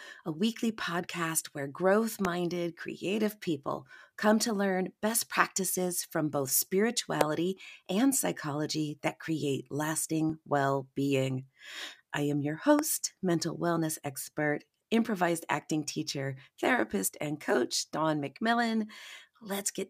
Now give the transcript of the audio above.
a weekly podcast where growth minded, creative people come to learn best practices from both spirituality and psychology that create lasting well being. I am your host, mental wellness expert, improvised acting teacher, therapist, and coach, Dawn McMillan. Let's get